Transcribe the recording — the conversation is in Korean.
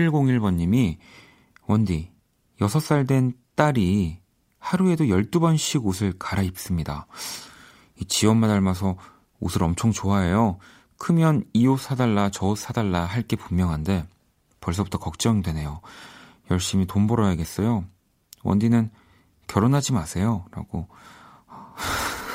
9101번님이 원디 6살 된 딸이 하루에도 12번씩 옷을 갈아입습니다. 이 지엄마 닮아서 옷을 엄청 좋아해요. 크면 이 옷 사달라, 저 옷 사달라 할 게 분명한데 벌써부터 걱정되네요. 열심히 돈 벌어야겠어요. 원디는 결혼하지 마세요. 라고.